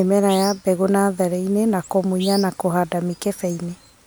mĩmera ya mbegũ natharĩini nakũnuya na kũhanda mĩkebeinĩ.